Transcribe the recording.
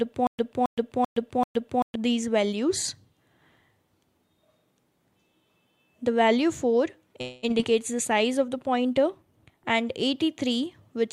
the these values the value 4 indicates the size of the pointer and 83 which